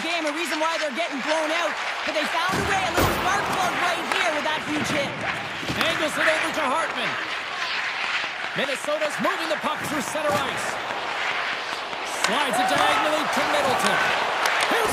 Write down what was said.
game, a reason why they're getting blown out. But they found a way, a little spark plug right here with that huge hit. Angles it over to Hartman. Minnesota's moving the puck through center ice. Slides it diagonally to Middleton. Here's